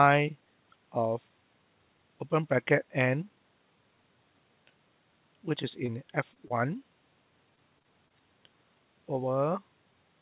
sine of open bracket n which is in F1 over